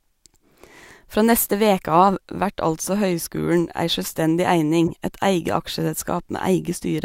Frå neste veke av vert altså høgskulen ei sjølvstendig eining, eit eige aksjeselskap med eige styre.